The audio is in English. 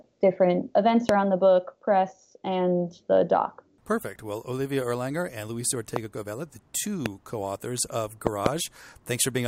different events around the book, press, and the doc. Perfect. Well, Olivia Erlanger and Luis Ortega Govela, the two co authors of Garage, thanks for being